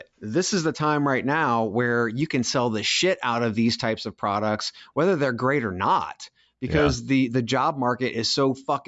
This is the time right now where you can sell the shit out of these types of products, whether they're great or not because yeah. the the job market is so fucking